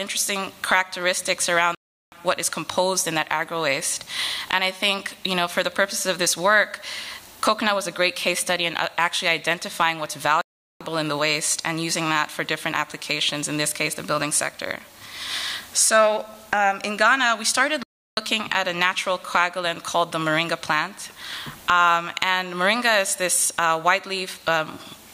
interesting characteristics around what is composed in that agro waste. And I think, you know, for the purposes of this work, coconut was a great case study in uh, actually identifying what's valuable in the waste and using that for different applications, in this case, the building sector. So um, in Ghana, we started looking at a natural coagulant called the moringa plant. Um, and moringa is this uh, white leaf, um,